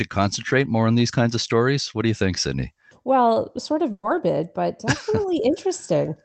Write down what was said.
concentrate more on these kinds of stories. What do you think, Cindy? well, sort of morbid, but definitely interesting.